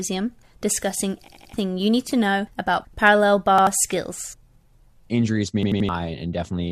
discussing everything you need to know about parallel bar skills injuries being high and definitely